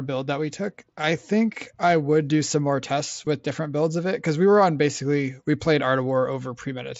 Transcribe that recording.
build that we took. I think I would do some more tests with different builds of it because we were on basically we played Art of War over Premeditate